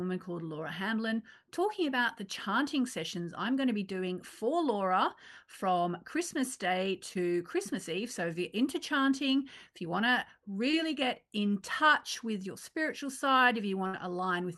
woman called Laura Hamblin, talking about the chanting sessions I'm going to be doing for Laura from Christmas Day to Christmas Eve. So if you're into chanting, if you want to really get in touch with your spiritual side, if you want to align with